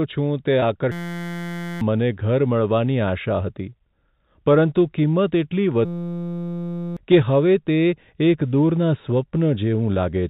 છું તે આકર્ષક મને ઘર મળવાની આશા હતી, પરંતુ કિંમત એટલી વધી કે હવે તે એક દૂરના સ્વપ્ન જેવું લાગે